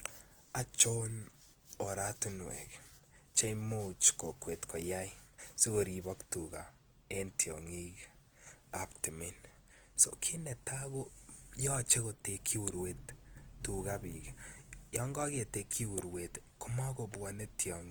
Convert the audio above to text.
Ochon oratinwek Che Imuch kokwet koyai si koribok en tiongik ab timin kit netai ko yoche kotekyi uruet tugaa bik komakobwone tiongik